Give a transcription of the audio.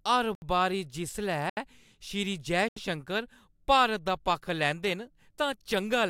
हर बारी जिसलै श्री जयशंकर भारत दा पक्ख लैंदे न, तां चंगा